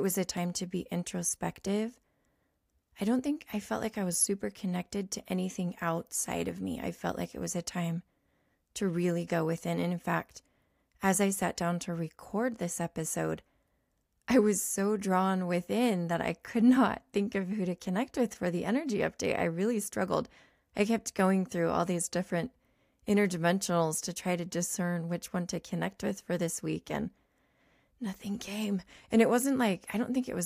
was a time to be introspective. I don't think I felt like I was super connected to anything outside of me. I felt like it was a time to really go within. And in fact, as I sat down to record this episode, I was so drawn within that I could not think of who to connect with for the energy update. I really struggled. I kept going through all these different interdimensionals to try to discern which one to connect with for this week. And nothing came. And it wasn't like, I don't think it was